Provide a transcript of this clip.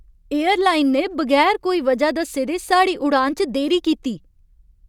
Airline ने बगैर कोई वजह दस्से दे साढ़ी उड़ान च देरी कीती।